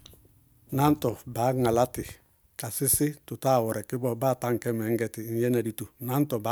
Náñtɔ, báa ŋalá tɩ ka sɩsɩ tʋ táa wɛrɛkɩ bɔɔ báa táŋ aŋkɛ ŋñ gɛ tɩ ŋñ yɛná dito, náŋtɔ baá